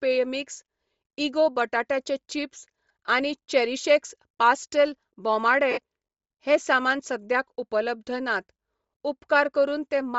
पेय मिक्स, इगो बटाट्याचे चिप्स आनी चेरीशएक्स पास्टेल बोमाडे हें सामान सद्याक उपलब्ध नात, उपकार करून ते